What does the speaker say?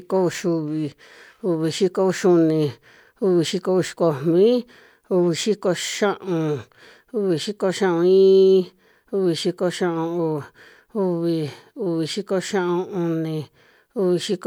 xiko ixiuvi, uvi xiko uxiuni, uvi xiko uxi komi, uvi xiko xia'un, uvi xiko xia'un iin, uvi xiko xia'un uv- uvi, uvi xiko xia'un uni, uvi xiko